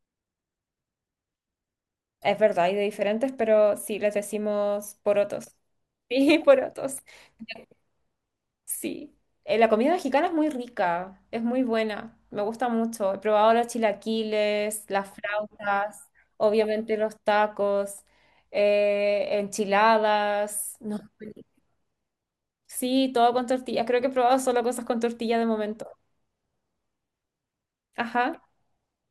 Es verdad, hay de diferentes, pero sí, les decimos porotos. Sí, porotos, sí. Eh, la comida mexicana es muy rica, es muy buena, me gusta mucho. He probado los chilaquiles, las flautas, obviamente los tacos, eh, enchiladas. No. Sí, todo con tortillas. Creo que he probado solo cosas con tortilla de momento. Ajá.